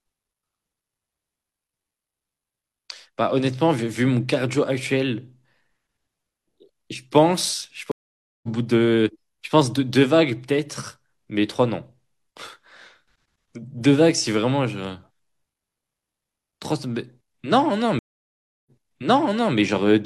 Bah, honnêtement, vu, vu mon cardio actuel, je pense, je, pe- bout de, je pense deux, deux vagues peut-être, mais trois non. Deux vagues si vraiment je, trois, mais- non, non, mais genre euh,